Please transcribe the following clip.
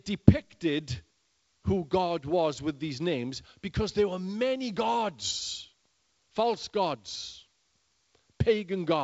depicted who God was with these names because there were many gods, false gods, pagan